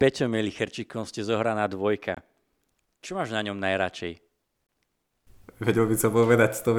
Peťom Elicherčikom ste zohraná dvojka. Čo máš na ňom najradšej? Vedel by som povedať 100